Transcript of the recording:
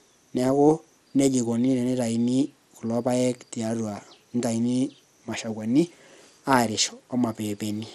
neeku nejia ikoni tenitayuni kulo paek tiatua, tenitayuni imashakuani, aaarish olmapeepeni.